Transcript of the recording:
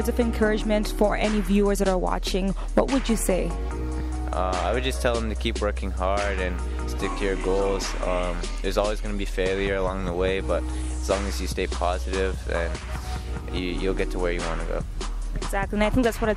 of encouragement for any viewers that are watching, what would you say? Uh, I would just tell them to keep working hard and stick to your goals. Um, there's always going to be failure along the way, but as long as you stay positive and you, will get to where you want to go. Exactly, and I think that's what it's